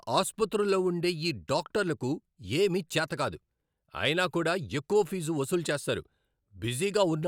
ఆసుపత్రుల్లో ఉండే ఈ డాక్టర్లకు ఏమీ చేతకాదు, అయినా కూడా ఎక్కువ ఫీజు వసూలు చేస్తారు, బిజీగా